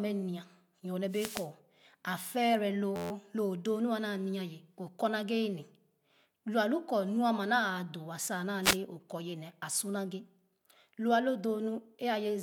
mɛ nwa nyone bee kor a fɛɛrɛloo. Loo doo mu a naa nwa ye o kor naghɛ ne lu alu kor nu ama naa aa doo sa a doo lɛɛ sa o kor ye a sa naghe. Lo alo doo nu e aye